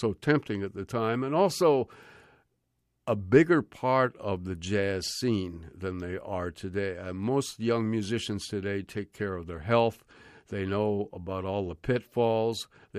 so tempting at the time, and also a bigger part of the jazz scene than they are today. And uh, most young musicians today take care of their health. They know about all the pitfalls. They